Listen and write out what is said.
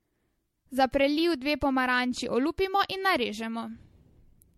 Za preliv dve pomaranči olupimo in narežemo.